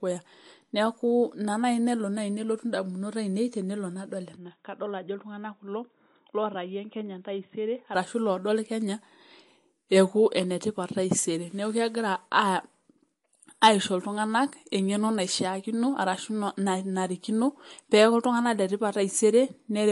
dukuya neaku ina nai nelo nalotu ndamunot ainei adol ajo ltung'anak kulo ootayie kenya entaisere arashu lodol kenye eaku enetipat taisere neaku kegira aisho ltunganak engeno arashu nanarikino peaku ltunga'nak letipat taisere nerik